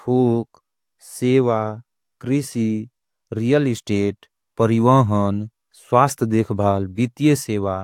ठोक, सेवा, क्रिशी, रियल इस्टेट, परिवाहन, स्वास्त देखभाल, बीतिय सेवा,